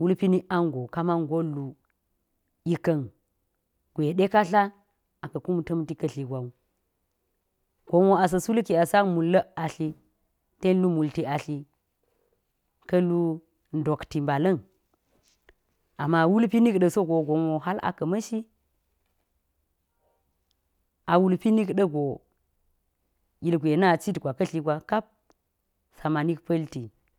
Wulpi nik ango kaman ngot lu ikan gede de ka tla a ka̱ kum tamti ka eli gwawu. Gon wo asa̱ salki asa sak mulla̱k atli ten lu multi atti ka̱ lu ngottimbala̱n ama wulpi nik ɗaso ge gon wo hal aka ma̱shi. Awulpi na̱k ɗa̱go ilgwe na citgwa ka̱ ligwa kapsa manik pa̱lti.